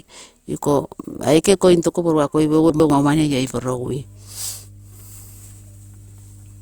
iko aike intoko porugakoi pagu egu mau mani toi porogui.